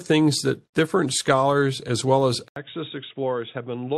things that different scholars as well as Exodus explorers have been